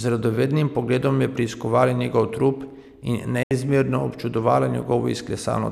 radovednim pogledom je preiskovala njegov trup in neizmerno občudovala njegovo izklesano